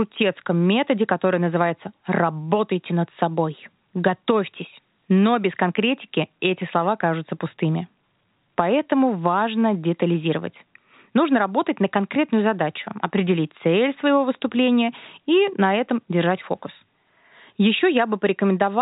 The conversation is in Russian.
крутецком методе, который называется «работайте над собой», «готовьтесь». Но без конкретики эти слова кажутся пустыми. Поэтому важно детализировать. Нужно работать на конкретную задачу, определить цель своего выступления и на этом держать фокус. Еще я бы порекомендовала